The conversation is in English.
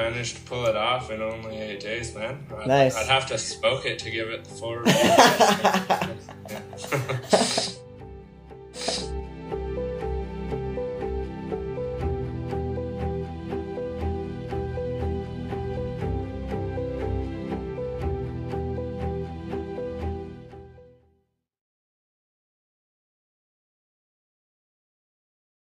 managed to pull it off in only eight days, man. I'd, nice. I'd have to smoke it to give it the full review.